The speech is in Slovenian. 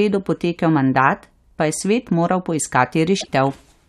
sredo potekel mandat, pa je svet moral poiskati rešitev.